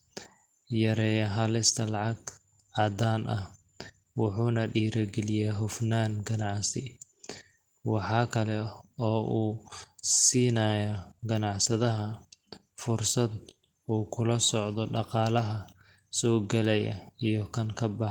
yareeyaa halista lacag caddaan ah, wuxuuna dhiirrigeliyaa hufnaan ganacsi. Waxa kale oo uu siinayaa ganacsadaha fursad uu kula socdo dhaqaalaha soo gala iyo kan